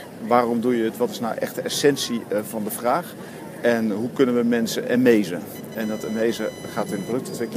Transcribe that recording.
waarom doe je het? Wat is nou echt de essentie van de vraag? En hoe kunnen we mensen amazen? En dat amazen gaat in de productontwikkeling,